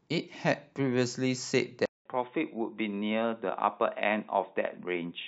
it had previously said that profit would be near the upper end of that range